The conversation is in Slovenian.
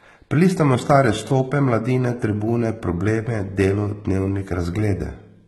Prelistajmo stare Stope, Mladine, Tribune, Probleme, Delo, Dnevnik, Razglede.